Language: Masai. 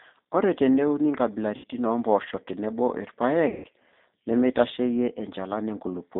Ore teineuni nkabilaritin oompoosho tenebo rpayek nemeitasheyie enchalan enkulupuoni.